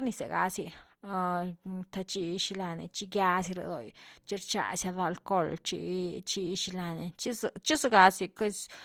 niz’e ga zy te cbhi xilani hi gia zy rh do’i chi rcha sia do alcohol chic-chi xilani chi zë, chi zëgasy,